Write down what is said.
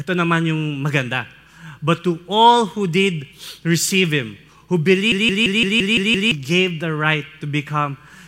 ito naman yung maganda. But to all who did receive Him, who believe gave the right to become